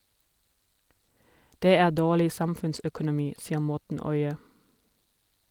Det er dårlig samfunnsøkonomi, sier Morten Øye.